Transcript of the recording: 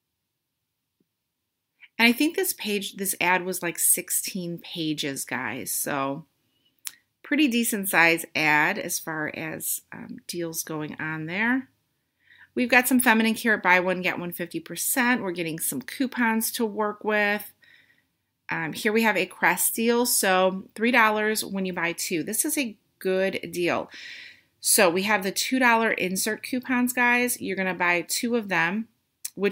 And I think this page, this ad was like 16 pages, guys. So pretty decent size ad as far as um, deals going on there. We've got some feminine care buy one, get one 50%. We're getting some coupons to work with. Um, here we have a Crest deal, so $3 when you buy two. This is a good deal. So we have the $2 insert coupons, guys. You're going to buy two of them, which